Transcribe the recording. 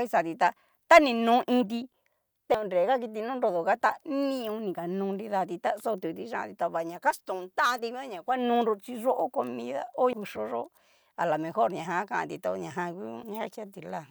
kixati tá tani nó iin ti, ta horega kiti norodoga tá nion ni ka no nidati ta xa otuti kixanti tava ña kastontanti nguan ña nguanoro chi yó ho comida ho kuxhó yó alomejor ñajan a kanti to ñajan hu ho o ña akea tilajan.